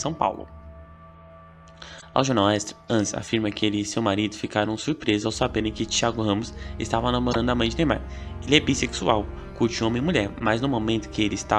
São Paulo. Ao jornal Extra, Ans afirma que ele e seu marido ficaram surpresos ao saberem que Thiago Ramos estava namorando a mãe de Neymar. Ele é bissexual, curte homem e mulher, mas no momento que ele estava